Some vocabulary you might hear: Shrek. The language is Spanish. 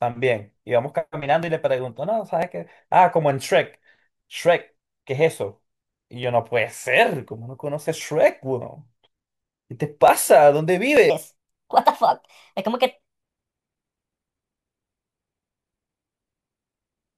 También. Íbamos caminando y le pregunto, no, ¿sabes qué? Ah, como en Shrek. Shrek, ¿qué es eso? Y yo, no puede ser. ¿Cómo no conoces Shrek, weón? ¿Qué te pasa? ¿Dónde vives? What the fuck? Es como que.